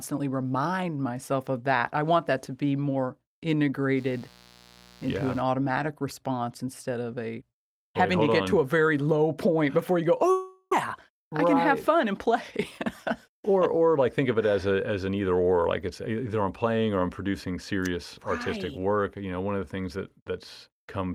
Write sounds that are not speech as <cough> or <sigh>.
constantly remind myself of that. I want that to be more integrated into yeah. an automatic response instead of a Wait, having to get on. to a very low point before you go, oh, yeah, right. I can have fun and play. <laughs> or or like think of it as a as an either or like it's either I'm playing or I'm producing serious artistic right. work. You know, one of the things that that's come